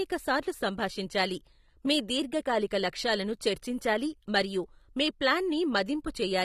అనేకసార్లు సంభాషించాలి, మీ దీర్ఘకాలిక లక్ష్యాలను చర్చించాలి మరియు మీ ప్లాన్ని మదింపు చేయాలి.